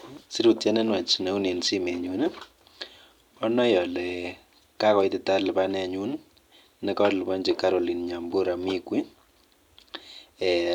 meting'ung' iniker